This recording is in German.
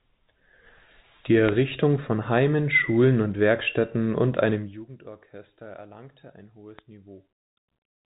Die Errichtung von Heimen, Schulen und Werkstätten und einem Jugendorchester erlangte ein hohes Niveau.